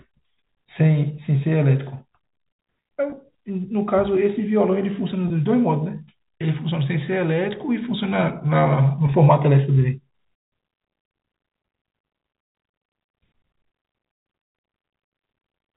sem, sem ser elétrico. Eu- no caso, esse violão, ele funciona dos dois modos, né? Ele funciona sem ser elétrico e funciona na, no formato elétrico dele.